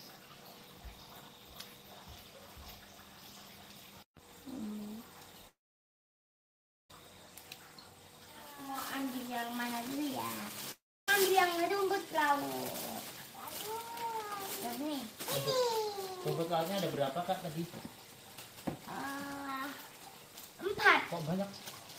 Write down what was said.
yang mana dulu ya ambil yang rumput laut ini rumput lautnya ada berapa kak tadi uh, empat kok banyak